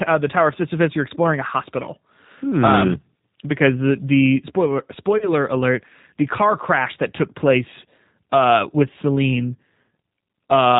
uh, the Tower of Sisyphus you're exploring a hospital. Hmm. Um, because the the spoiler spoiler alert the car crash that took place uh, with Celine